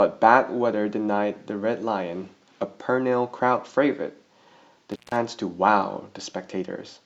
but bad weather denied the red lion a perennial crowd favourite the chance to wow the spectators